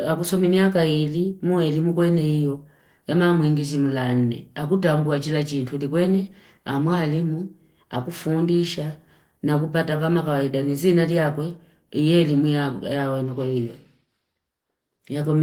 hakusomimi haka ili, muelimu kwenye iyo, yama mwingi jimulane. Hakuta ambu wajila jintu, kwenye kwenye mwalimu, hakufundisha, na kupata kama kawaidani zina diyakwe, yelimu ya wanu kwenye iyo, ya kome